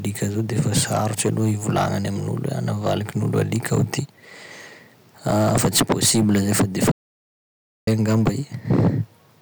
alika zao de fa sarotry aloha ivolagnany amin'olo hoe ah navalikin'olo alika aho ty, fa tsy possible zay fa de fa angamba i,